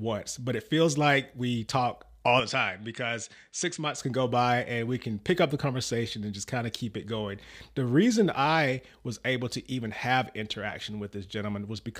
once, but it feels like we talk all the time because six months can go by and we can pick up the conversation and just kind of keep it going. The reason I was able to even have interaction with this gentleman was